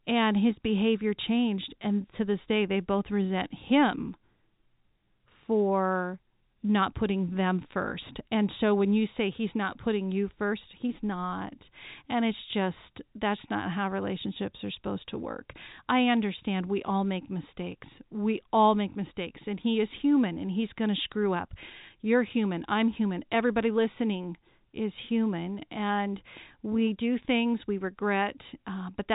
and his behavior changed. And to this day, they both resent him for not putting them first. And so when you say he's not putting you first, he's not. And it's just that's not how relationships are supposed to work. I understand we all make mistakes. We all make mistakes. And he is human and he's going to screw up. You're human. I'm human. Everybody listening is human and we do things we regret, uh, but